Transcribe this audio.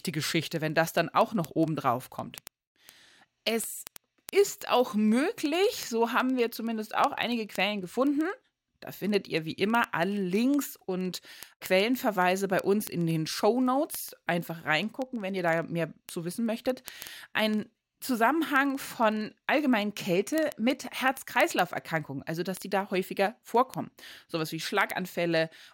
Geschichte, wenn das dann auch noch obendrauf kommt. Es ist auch möglich, so haben wir zumindest auch einige Quellen gefunden. Da findet ihr wie immer alle Links und Quellenverweise bei uns in den Show Notes. Einfach reingucken, wenn ihr da mehr zu wissen möchtet. Ein Zusammenhang von allgemein Kälte mit Herz-Kreislauf-Erkrankungen, also dass die da häufiger vorkommen. Sowas wie Schlaganfälle